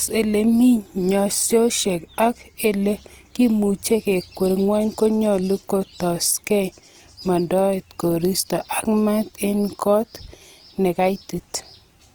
ele mi nyanyosiek ak ele kimuche kikwer ngwony konyolu kistoenge, ele mondoen koristo ak maat en got nekaitit.